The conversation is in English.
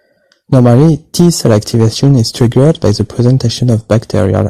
Normally, T cell activation is triggered by the presentation of bacterial